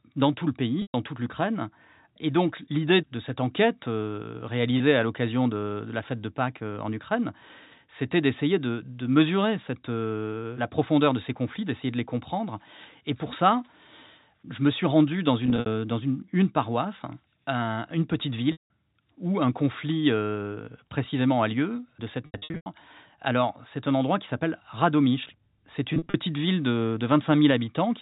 dans tout le pays, dans toute l'Ukraine. Et donc l'idée de cette enquête réalisée à l'occasion de, la fête de Pâques en Ukraine, c'était d'essayer de, mesurer euh, la profondeur de ces conflits, d'essayer de les comprendre. Et pour ça, je me suis rendu dans une, euh, dans une, paroisse, une petite ville, où un conflit euh, précisément a lieu de cette nature. Alors, c'est un endroit qui s'appelle Radomich. C'est une petite ville de, de, 25 000 habitants qui